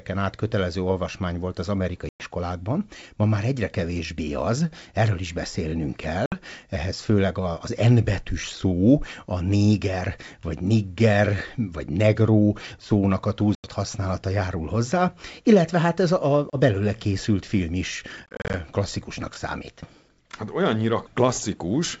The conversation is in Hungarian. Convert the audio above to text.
át kötelező olvasmány volt az amerikai iskolákban, ma már egyre kevésbé az, erről is beszélnünk kell, ehhez főleg az N betűs szó, a néger, vagy nigger, vagy negró szónak a túlzott használata járul hozzá, illetve hát ez a, belőle készült film is klasszikusnak számít. Hát olyannyira klasszikus,